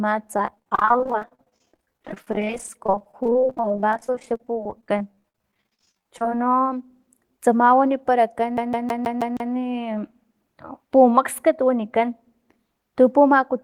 tsama tsa agua, refresco o jugo vaso xa puwakan chono tsama waniparakan i pumakxkat wanikan tu pumakutukan